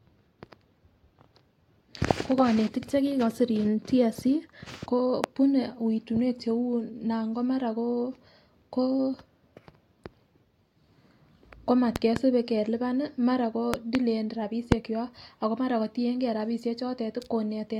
ko konetik chekikosir in TSC ko kobune pitunet cheu anan ko mara ko komat kesib kelipan nii mara kodelayen rabishek kwak ako mara kotiyengee rabishek chotet tii koneten